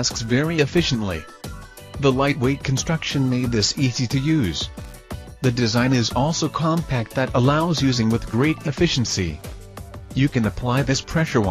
very efficiently. The lightweight construction made this easy to use. The design is also compact that allows using with great efficiency. You can apply this pressure